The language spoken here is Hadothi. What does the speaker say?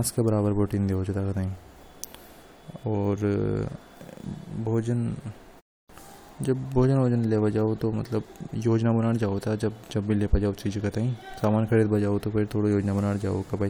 के बराबर प्रोटीन देवे छ थाई जब भोजन लेने जावे तो योजना बनानी चावे छ थाई जब भी लेब जावे तो तोड़ो योजना। बनाके